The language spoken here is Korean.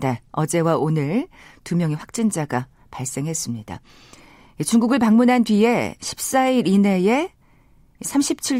어제와 오늘 두 명의 확진자가 발생했습니다. 중국을 방문한 뒤에 14일 이내에